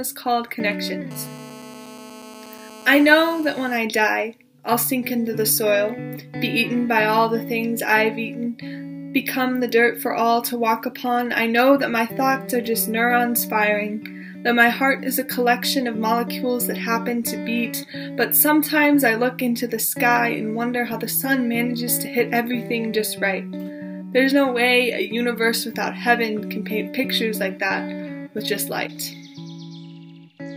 is called Connections. I know that when I die, I'll sink into the soil, be eaten by all the things I've eaten, become the dirt for all to walk upon. I know that my thoughts are just neurons firing, that my heart is a collection of molecules that happen to beat, but sometimes I look into the sky and wonder how the sun manages to hit everything just right. There's no way a universe without heaven can paint pictures like that with just light.